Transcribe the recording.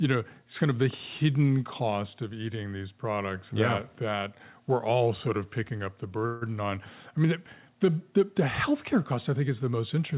you know, it's kind of the hidden cost of eating these products yeah. that we're all sort of picking up the burden on. I mean, the, the, the, the healthcare cost, I think, is the most interesting